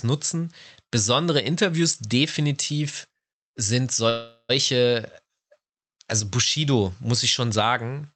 nutzen. Besondere Interviews definitiv sind solche, also Bushido, muss ich schon sagen,